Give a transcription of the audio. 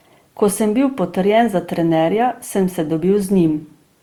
Ko sem bil potrjen za trenerja, sem se dobil z njim.